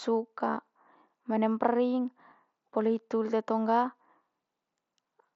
tusuk me one mai mpering poli hitu lite tong ga